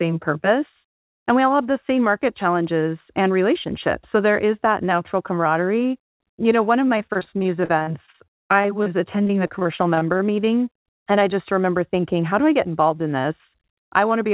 same purpose and we all have the same market challenges and relationships. So there is that natural camaraderie. You know, one of my first Muse events, I was attending the commercial member meeting and I just remember thinking, how do I get involved in this? I want to be